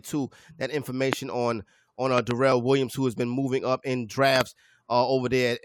too. That information on on uh, Darrel Williams, who has been moving up in drafts uh, over there